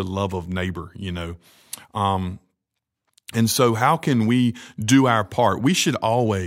love of neighbor, you know. Um, and so, how can we do our part? We should always